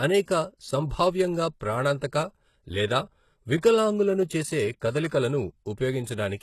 అనేక సంభావ్యంగా ప్రాణాంతక లేదా వికలాంగులను చేసే కదలికలను ఉపయోగించడానికి